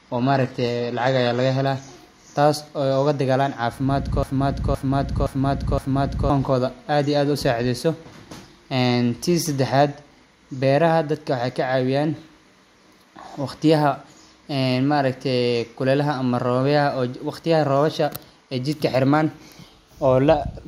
oo marakatee lacag aya lagahela taaso o ogadagalan cafimaadkodha dagankodha ad iyo aad usacidheyso. Tii sadaxad, beeraha dadka waxay kacawiyaan waqtiyaha een maarkatay kulelaha ama roobyaha waqtiyaha robasha jidka xirmaan